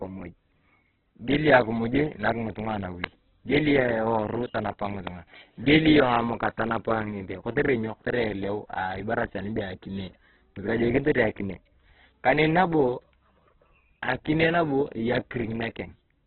akimuj. Igeli akimuj naak ng’itung’a anawi. Igeli eoru tanapaa ng’itunga. Igeli yong amukaat tanapaa ng’ide kotere nyo kotere eleu aibarasit anibe akinee. Ng'esi kajiikinitor ayong akinee. Ka neni raabo, akinee nabo eyei akiring nakeng,